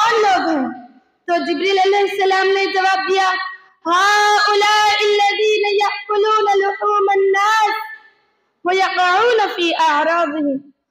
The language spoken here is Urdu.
اور لوگ ہیں تو جبریل علیہ السلام نے جواب دیا ہاؤلائی الذین یعقلون لحوم الناس ویقعون فی اعراضہم